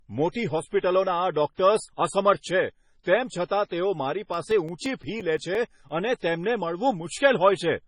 મોટી હોસ્પિટલોના આ ડોક્ટર્સ અસમર્થ છે, તેમ છતાં તેઓ મારી પાસે ઊંચી ફી લે છે અને તેમને મળવું મુશ્કેલ હોય છે.